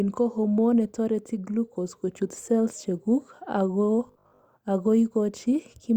ko hormone netoreti glucose kochut cells cheguk agoikochi